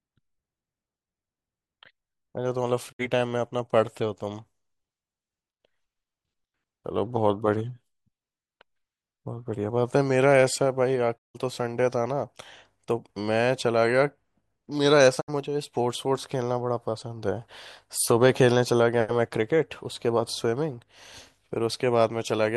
मैंने तो मतलब फ्री टाइम में अपना पढ़ते हो तुम चलो बहुत बढ़िया बहुत बढ़िया बात है मेरा ऐसा है भाई आ, तो संडे था ना तो मैं चला गया मेरा ऐसा मुझे स्पोर्ट्स स्पोर्ट्स खेलना बड़ा पसंद है सुबह खेलने चला गया मैं क्रिकेट उसके बाद स्विमिंग फिर उसके बाद मैं चला गया